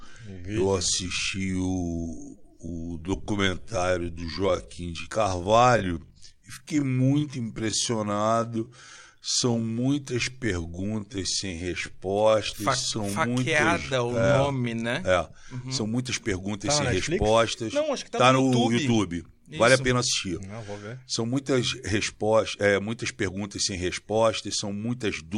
eu assisti o, o, documentário do Joaquim de Carvalho e fiquei muito impressionado. São muitas perguntas sem respostas. Fa são faqueada muitas, o é, nome, né? É, uhum. São muitas perguntas tá sem respostas. Não, acho que tá, tá no, no, YouTube. YouTube. Isso. Vale a pena assistir. Não, vou ver. São muitas respostas, é, muitas perguntas sem respostas, são muitas